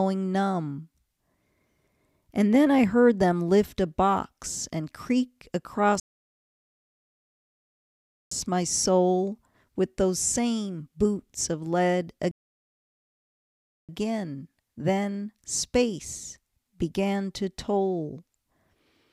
going numb. And then I heard them lift a box and creak across my soul with those same boots of lead again. Then space began to toll.